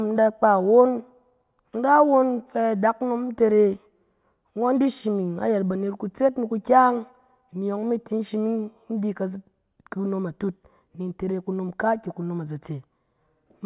ni in kpa awon, in ra won, in fɛ adakunom ntere, ngɔn di shiming ayɛt banet kutset ni kukyɛng, imi ƴɔng i mi ti shiming, in di kunom atut ni in tere kunom kakye kunom azatse.